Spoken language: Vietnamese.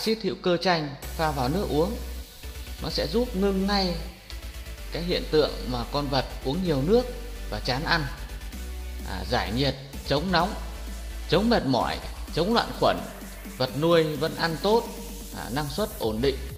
axit hữu cơ chanh pha vào nước uống nó sẽ giúp ngưng ngay cái hiện tượng mà con vật uống nhiều nước và chán ăn à, giải nhiệt chống nóng chống mệt mỏi chống loạn khuẩn vật nuôi vẫn ăn tốt à, năng suất ổn định